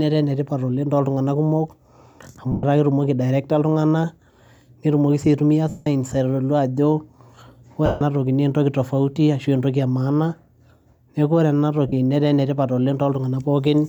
netaa enetipat too tunganak kumok amu etaa ketumoki aiderikita iltunganak netumoki sii aitumiya signs aitodolu aajo ore ena naa entoki tofauti ashu entoki emaana. Neeku ore ena toki netaa enetipat oleng' too tunganak